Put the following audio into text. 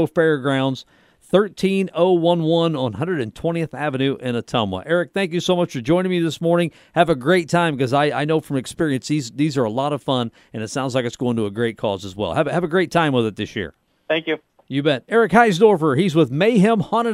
Fairgrounds, thirteen oh one one on Hundred and Twentieth Avenue in Ottumwa. Eric, thank you so much for joining me this morning. Have a great time because I, I know from experience these these are a lot of fun, and it sounds like it's going to a great cause as well. Have have a great time with it this year. Thank you. You bet. Eric Heisdorffer, he's with Mayhem Haunted